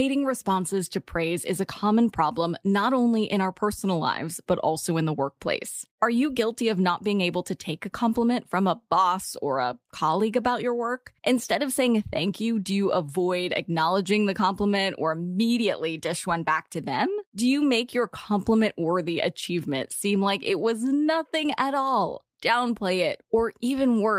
hating responses to praise is a common problem, not only in our personal lives, but also in the workplace. Are you guilty of not being able to take a compliment from a boss or a colleague about your work? Instead of saying thank you, do you avoid acknowledging the compliment or immediately dish one back to them? Do you make your compliment worthy achievement seem like it was nothing at all? Downplay it, or even